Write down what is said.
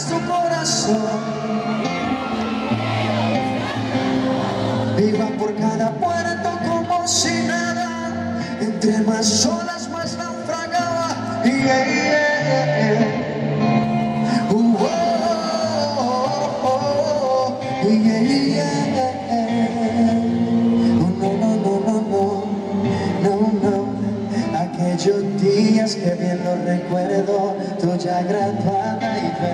tu corazón, iba por cada puerto como si nada, entre más olas más naufragaba Y no, Aquellos días que bien lo recuerdo, tú ya graduada y tú en